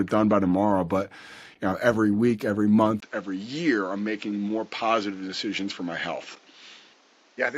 it done by tomorrow but you know every week every month every year i'm making more positive decisions for my health yeah, I think